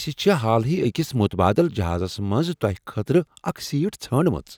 چھےٚ حالٕے أکس متبادل جہازس منٛز تۄہہ خٲطرٕ اکھ سیٹ ژھانڈمٕژ ۔